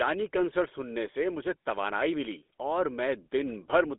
یانی concert سننے سے مجھے توانائی ملی اور میں دن بھر